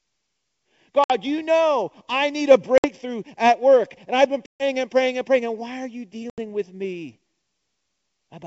God, you know I need a breakthrough at work, and I've been praying and praying and praying, and why are you dealing with me about